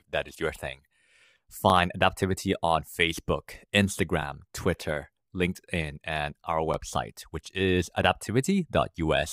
that is your thing. Find Adaptivity on Facebook, Instagram, Twitter, LinkedIn, and our website, which is adaptivity.us.